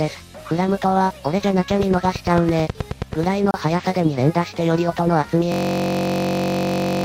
です。フラムとは、俺じゃなきゃ見逃しちゃうね。ぐらいの速さで2連打してより音の厚み